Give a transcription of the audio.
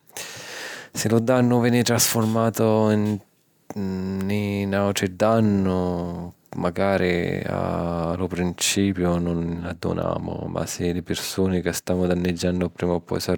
Si lu dannu veni trasfurmatu nni n’àutru dannu, macari a lu principiu nun ni nn'addunamu, ma li pirsuni ca stamu danniggiannu prima o poi